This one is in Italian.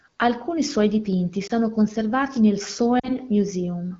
Alcuni suoi dipinti sono conservati nel Soane Museum.